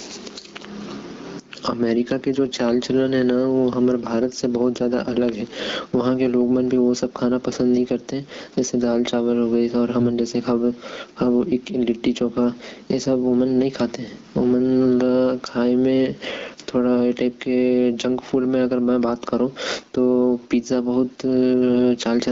अमेरिकी मन हमन से अलग खाना खाथे। ओमन के खाना हमन से अलग रहेल। ओमन के खाना में ज्यादातर आएल। पिज़्ज़ा